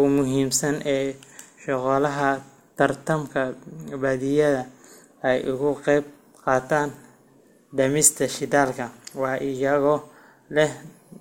muhiimsan ee shooladaha tamarta badbaadiya ay uga qeyb qaataan dhimista shidaalka waa iyagoo leh